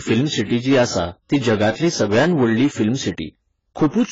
Film city जी आसा, ती जगांतली सगळ्यात व्हडली फिल्म सिटी. खुपुच